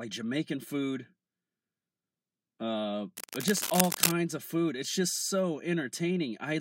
Like Jamaican food, uh, just all kinds of food. It's just so entertaining. I